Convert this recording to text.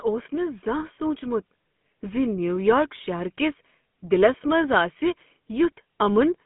اوس نہٕ زانٛہہ سوچمت ز نیو یارک شہر کس دِلس منٛز آسہ یُتھ امن